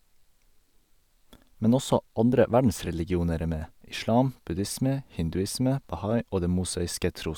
Men også andre verdensreligioner er med - islam, buddhisme , hinduisme, bahai og det mosaiske